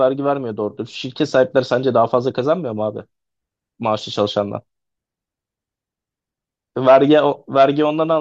vergi vermiyor doğru. dürüst. Şirket sahipleri sence daha fazla kazanmıyor mu abi maaşlı çalışanlar? Vergi vergi ondan